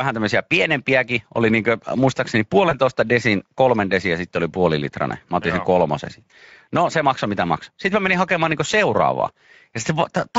vähän tämmöisiä pienempiäkin. Oli niinku, muistaakseni puolentoista desin, kolmen desin ja sitten oli puoli litranen. Mä otin Joo. sen kolmosen. No se maksoi mitä maksoi. Sitten mä menin hakemaan niinku seuraavaa. Ja sitten